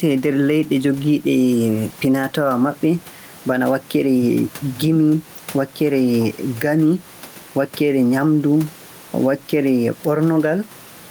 nder leyɗe njogiiɗe finaa-tawaa maɓɓe bana wakkere gimi, wakkere ngami, wakkere nyaamndu, wakkere ɓornogal,